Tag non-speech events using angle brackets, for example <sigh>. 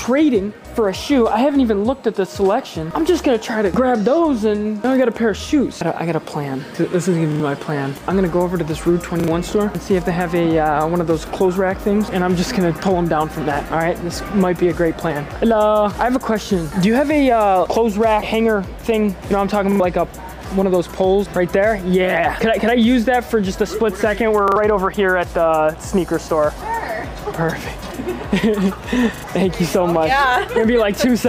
trading, for a shoe. I haven't even looked at the selection. I'm just gonna try to grab those and now I got a pair of shoes. I got a, I got a plan. This is gonna be my plan. I'm gonna go over to this Rue21 store and see if they have a uh, one of those clothes rack things and I'm just gonna pull them down from that. All right, this might be a great plan. Hello, I have a question. Do you have a uh, clothes rack hanger thing? You know I'm talking about like a one of those poles right there? Yeah. can I, could I use that for just a split second? We're right over here at the sneaker store. Perfect. <laughs> Thank you so much. Yeah. It's gonna be like two